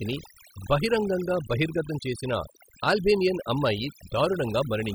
బహిరంగంగా బహిర్గతం చేసిన అల్బేనియన్ అమ్మాయి దారుణంగా మరణించింది.